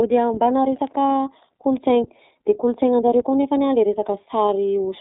mbana resaka kolotsaina de kolotsainanjareo ko nefany a le resaka sary